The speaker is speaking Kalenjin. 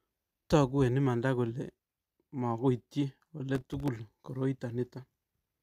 Togu eng imanda kole mukuityi ole tugul koroito nito